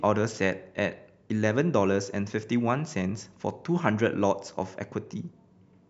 order set at eleven dollars and fifty one cents for two hundred lots of equity